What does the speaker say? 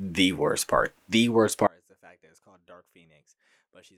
the worst part. The worst part